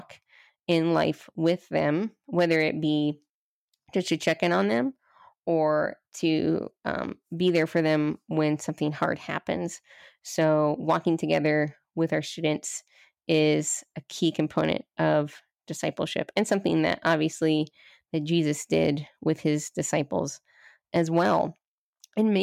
in life with them, whether it be just to check in on them or to um, be there for them when something hard happens. So, walking together with our students is a key component of discipleship and something that obviously that Jesus did with his disciples as well. And